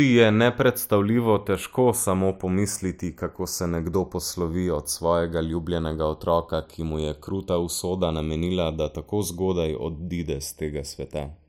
je nepredstavljivo težko samo pomisliti, kako se nekdo poslovi od svojega ljubljenega otroka, ki mu je kruta usoda namenila, da tako zgodaj odide s tega sveta.